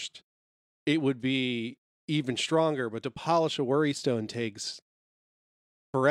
it would be even stronger. But to polish a worry stone takes